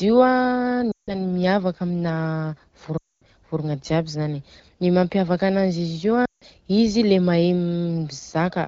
io a agnisany miavaka amina vorogna, vorogna jiaby zany. Ny mampiavaka ananjy izy io a izy le mae mizaka,